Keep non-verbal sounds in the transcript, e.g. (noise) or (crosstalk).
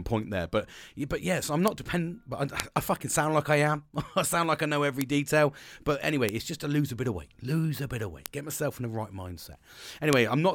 point there, but but yes, I'm not dependent. But I, I, fucking sound like I am. (laughs) I sound like I know every detail. But anyway, it's just to lose a bit of weight, lose a bit of weight, get myself in the right mindset. Anyway, I'm not